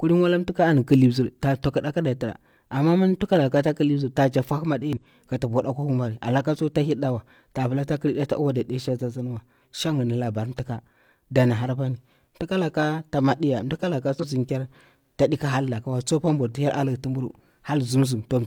kullin walah ntakalaka an kili bzir tah tukɗa kaɗa tirah amah mah htakala ta kili bzirni tajak fahuɗe kata vuɗa kwa humbari. A laka tsu ta hirdawa tapala ta kilida ta uwa daɗi shashi asinwa, shin ngani labar ntakah. ɗana hara apani. Ntaka lakah ta madiya, ntalaalakah bzin kyar taɗika hallakawa tsupa mburu ti hyel halikti nburu. Hal zum- zum